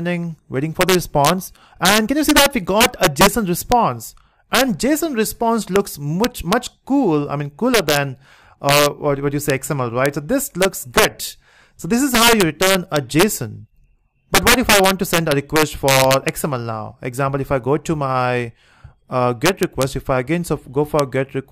sending, waiting for the response. And can you see that we got a JSON response? And JSON response looks much, much cool. I mean, cooler than uh, what, what you say XML, right? So this looks good. So this is how you return a JSON. But what if I want to send a request for XML now? Example, if I go to my uh, get request, if I again so go for get